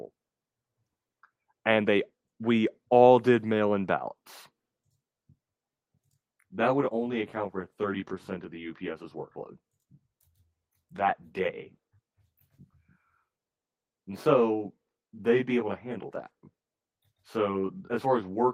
And they we all did mail in ballots that would only account for 30% of the UPS's workload that day. And so they'd be able to handle that. So, as far as workload